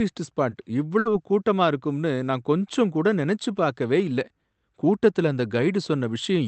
Tourist spot இவ்வளவு கூட்டமா இருக்கும்னு நான் கொஞ்சம் கூட நினைச்சு பார்க்கவே இல்லை. கூட்டத்துல அந்த கைடு சொன்ன விஷயம்